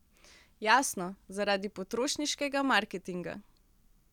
Jasno, zaradi potrošniškega marketinga.